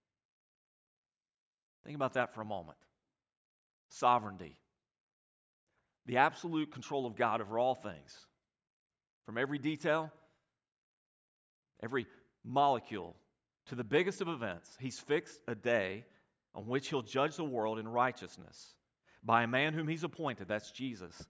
Think about that for a moment. Sovereignty the absolute control of God over all things, from every detail, every molecule, to the biggest of events. He's fixed a day on which he'll judge the world in righteousness by a man whom he's appointed, that's Jesus.